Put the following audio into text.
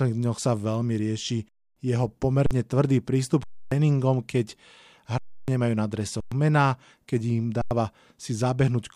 posledných dňoch sa veľmi rieši jeho pomerne tvrdý prístup tréningom, keď nemajú na dresoch mená, keď im dáva si zabehnúť